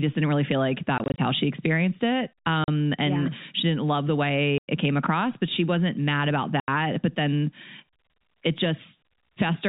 just didn't really feel like that was how she experienced it. Um, and yeah. she didn't love the way it came across, but she wasn't mad about that. But then it just festered